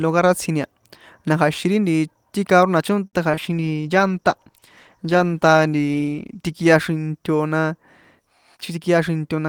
lugar átsjini na kja̱xin ti carro na ch´ŏnta kja̱xin llanta llanta nti tikia xri̱nto̱ na tikia xri̱nto na